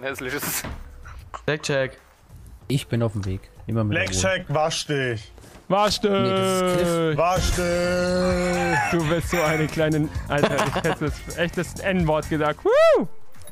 hässliches. Blackjack. Ich bin auf dem Weg. Immer mit Leckcheck, wasch dich. Wasch dich. wasch dich. Du bist so eine kleine... Alter, ich hätte das echt das N-Wort gesagt. Woo!